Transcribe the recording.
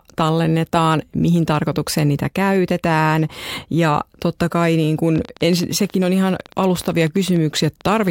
tallennetaan, mihin tarkoitukseen niitä käytetään. Ja totta kai niin kun, sekin on ihan alustavia kysymyksiä, että